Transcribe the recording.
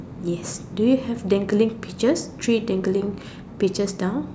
ya do you have dangling peaches three dangling peaches down